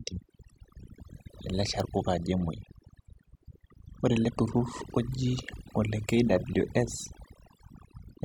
entim ele sharkuk ajo kemwoi. Ore ele turur oji KWS